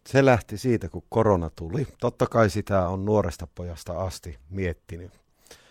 se lähti siitä, kun korona tuli. Totta kai sitä on nuoresta pojasta asti miettinyt,